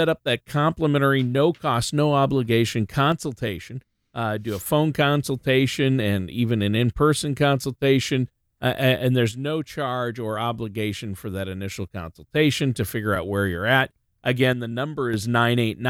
up that complimentary, no cost, no obligation consultation. Uh, do a phone consultation and even an in person consultation. Uh, and there's no charge or obligation for that initial consultation to figure out where you're at. Again, the number is 989